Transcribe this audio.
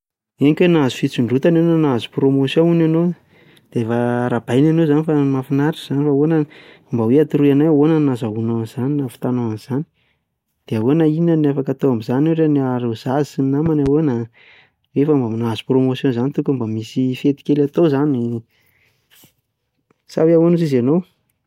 Henoko hoe nahazo fisondrontana ianao, nahazo promotion hono ianao! Dia efa arahabaina enao izany fa mahafinaritra izany fa ahoana mba hoe atoroy anay hoe ahoana no nahazahoanao an'izany, nahavitanao anzany dia hoe inona no afaka atao amin'izany? Otran'ny hoe arozazy sy ny namany ahoana an? Hoe efa mba nahazo promotion izany tokony mba misy fety kely atao zany sa hoe ahoana hozy izy anao?